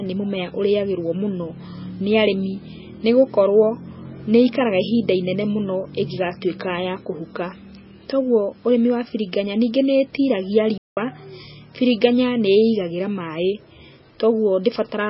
nĩ mũmera ũrĩagĩrwo mũno nĩ arĩmi, nĩ gũkorwo nĩ ĩikaraga ihinda inene mũno ĩngĩgatũĩka ya kũhũka. Togũo ũrĩmi wa biriganya ningĩ nĩ ĩtiragia rĩũa. Biriganya, nĩ ĩigagĩra maaĩ togũo ndĩbataraga